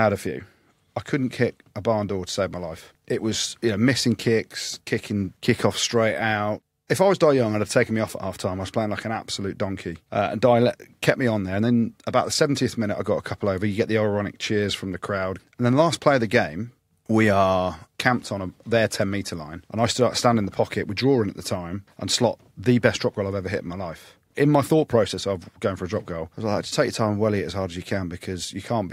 I had a few. I couldn't kick a barn door to save my life. It was you know missing kicks, kicking kick off straight out. If I was Dai Young, I'd have taken me off at half time. I was playing like an absolute donkey. Uh, and Dai kept me on there. And then about the 70th minute, I got a couple over. You get the ironic cheers from the crowd. And then the last play of the game, we are camped on a, their 10 metre line. And I start stand in the pocket, we're drawing at the time, and slot the best drop goal I've ever hit in my life in my thought process of going for a drop goal, I was like, just take your time and well it as hard as you can because you can't